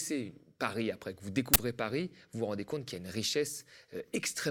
connaissez Paris, après que vous découvrez Paris, vous vous rendez compte qu'il y a une richesse euh, extrêmement